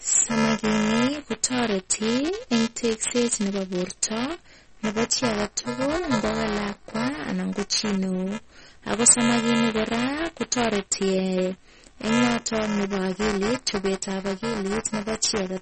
Samakinik kotoreti en tekset nebo borto nebo chi agetugul ngo kalakwa anan ko chi neo. Ago samakinik kora kotoreti en noto nebo agilit, chobetab ogilit nebo chi